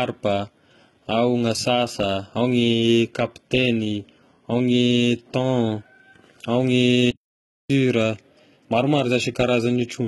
karpa, ao gn'ansansa, ao gne kapitegny, ao gne thon, ao gne ceinture ah, maromaro zashy e karazagny trondro